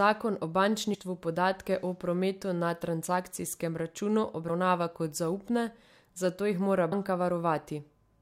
Zakon o bančništvu podatke o prometu na transakcijskem računu obravnava kot zaupne, zato jih mora banka varovati.